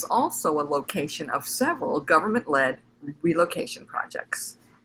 also a location of several government-led relocation projects.